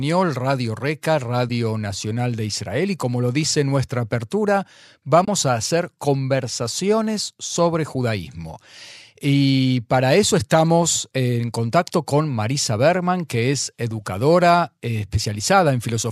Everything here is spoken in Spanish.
Español, Radio Reca, Radio Nacional de Israel, y como lo dice nuestra apertura, vamos a hacer conversaciones sobre judaísmo. Y para eso estamos en contacto con Marisa Berman, que es educadora eh, especializada en filosofía